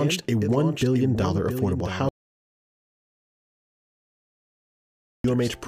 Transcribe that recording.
and it launched a $1 billion affordable housing UMH